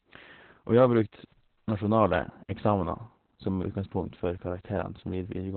Og vi har brukt nasjonale eksamener som utgangspunkt for karakterene som i videregående.